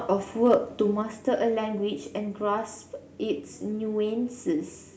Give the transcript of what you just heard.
of work to master a language and grasp its nuances